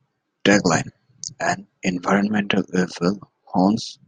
Tagline: "An environmental evil haunts